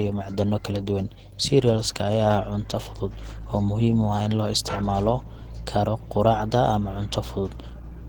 iyo macdano kala duwan. Cereals ka ayaa ah cunto fudud oo muhiim ah in loo isticmaali karo quraacda ama cunto fudud.